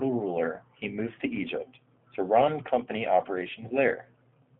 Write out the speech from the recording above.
ruler, he moves to Egypt, to run Company operations there.